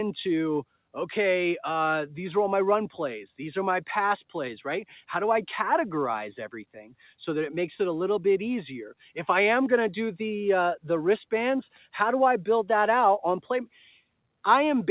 into okay, uh, these are all my run plays, these are my pass plays, right? How do I categorize everything so that it makes it a little bit easier? If I am gonna do the, uh, the wristbands, how do I build that out on play? I am